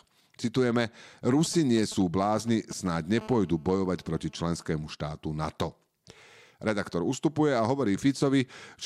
Citujeme, Rusi nie sú blázni, snáď nepôjdu bojovať proti členskému štátu NATO. Redaktor ustupuje a hovorí Ficovi,